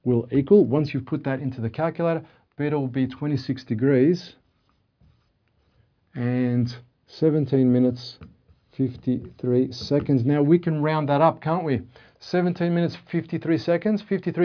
will equal, once you've put that into the calculator, beta will be 26 degrees and 17 minutes 53 seconds. Now we can round that up, can't we? 17 minutes 53 seconds. 53